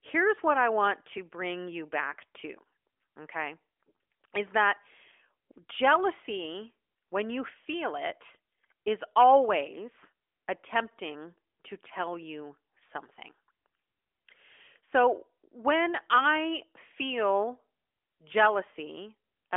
Here's what I want to bring you back to. Okay? Is that jealousy when you feel it is always attempting to tell you something. So when I feel jealousy